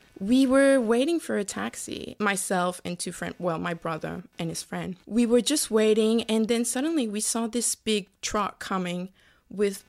We were waiting for a taxi, myself and two friends, well, my brother and his friend. We were just waiting, and then suddenly we saw this big truck coming with